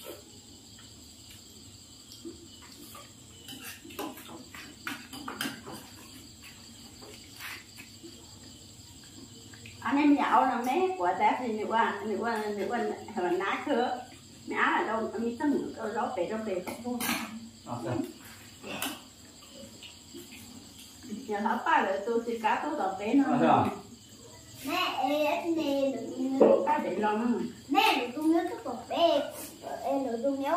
nem nhậu là mẹ quả ta thì nữ quan nữ quan nữ quan hồi ná khứa ná là đâu mà mi tâm nữ đâu về đâu về không buông nhà lão ba là tôi thì cá tôi đọc bé nó à? mẹ em mẹ được cá để lo nó mẹ được tôi nhớ cái cục bé em được tôi nhớ